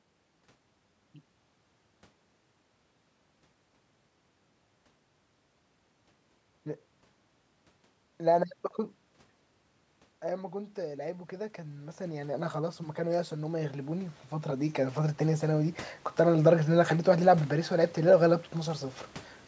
لا انا كنت ايام ما كنت لعيب وكده كان مثلا يعني انا خلاص هم كانوا يأسوا ان هم يغلبوني في الفتره دي كان فتره تانية ثانوي دي كنت انا لدرجه ان انا خليت واحد يلعب بباريس ولعبت الهلال وغلبته 12 0